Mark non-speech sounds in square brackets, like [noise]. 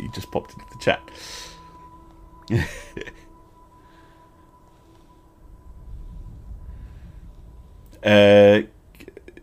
you just popped into the chat. [laughs] uh,